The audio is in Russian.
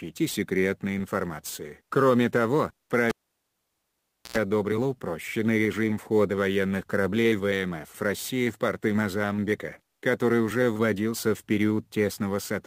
секретной информации. Кроме того, правительство одобрило упрощенный режим входа военных кораблей ВМФ России в порты Мозамбика, который уже вводился в период тесного